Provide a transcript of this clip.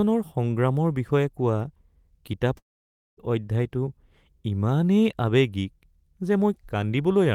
সংগ্ৰামৰ বিষয়ে কোৱা কিতাপখনৰ অধ্যায়টো ইমানেই আৱেগিক যে মই কান্দিবলৈ